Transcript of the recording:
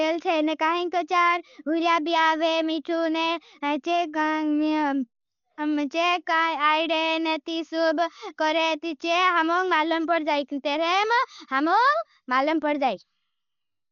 छे। ने काहिंग तो चार भुर्याबी आवे मिठुने चे काईडे ने ती सूब करे। ती चे हम्रा मालम पड़ जाई की ते हम्रा मालम पड़ जाई।